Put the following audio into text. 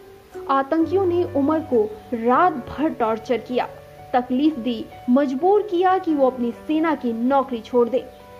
आतंकियों ने उमर को रात भर टॉर्चर किया तकलीफ दी मजबूर किया कि वो अपनी सेना की नौकरी छोड़ दे